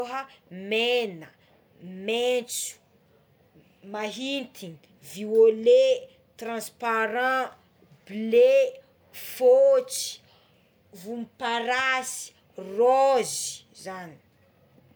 mena, maitso, mahintiny, violet, transparant, bleu, fôtsy, voloparasy, raozy zagny.